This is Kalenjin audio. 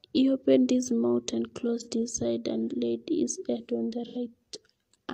Kiyat kutit akoker konyek akotie metit keunyi nebo